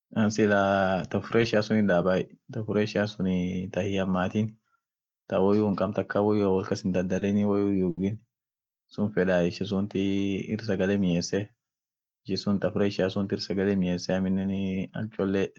Chaii aina sadiit jira, chai aneniit jira, chai isturuungiat jira, iyo gahawaat jirai. ta aneniit suunt irmia, anen kabdi aminen diko hiulfaati, ishin tuunenii, ishin tuun guratia, amen hinkabdu suniif akchole hinmioon, gahawaanii hingubai, dumii chai